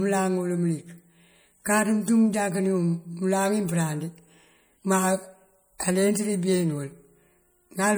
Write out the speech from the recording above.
amëlaŋul mëlik, káaţ mëntum mënjáakëniw mëláaŋin pëëráan de má lenţ dí been uwul. Ŋal